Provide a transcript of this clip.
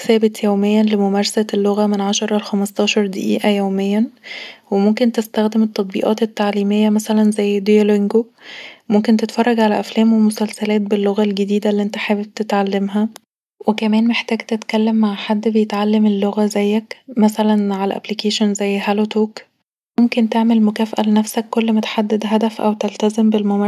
ثابت يوميا لممارسة اللغة من عشره لخمستاشر دقيقه يوميا وممكن تستخدم التطبيقات التعليمية مثلا زي Duolingo ، ممكن تتفرج علي افلام ومسلسلات باللغة الجديدة اللي انت حابب تتعلمها وكمان محتاج تتكلم مع حد بيتعلم اللغه زيك مثلا علي application زي Hellotalk، ممكن تعمل مكافئة لنفسك كل ماتحدد هدف او تلتزم بالممارسه